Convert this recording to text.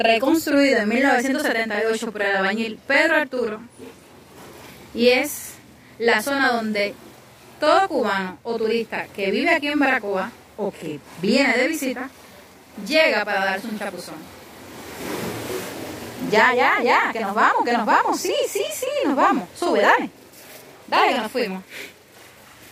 reconstruido en 1978 por el albañil Pedro Arturo y es la zona donde todo cubano o turista que vive aquí en Baracoa o que viene de visita llega para darse un chapuzón. Ya, ya, ya, que nos vamos, que nos vamos. Sí, sí, sí, nos vamos. Sube, dale. Dale que nos fuimos.